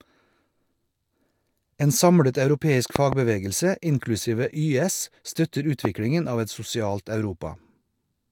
En samlet europeisk fagbevegelse, inklusive YS, støtter utviklingen av et sosialt Europa.